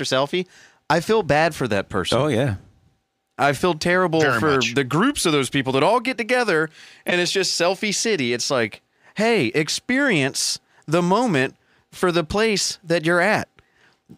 selfie. I feel bad for that person. Oh yeah. I feel terrible Very for much. the groups of those people that all get together and it's just selfie city. It's like, hey, experience the moment for the place that you're at.